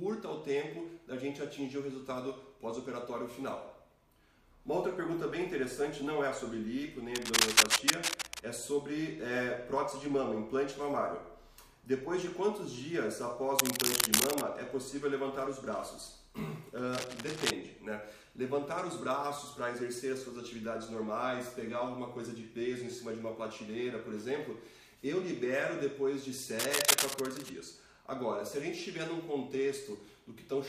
o tempo da gente atingir o resultado pós-operatório final. Uma outra pergunta bem interessante, não é sobre lipo nem abdominoplastia, é sobre é, prótese de mama, implante mamário. Depois de quantos dias após o implante de mama é possível levantar os braços? Uh, depende, né? Levantar os braços para exercer as suas atividades normais, pegar alguma coisa de peso em cima de uma prateleira, por exemplo, eu libero depois de 7 a 14 dias. Agora, se a gente estiver num contexto do que estão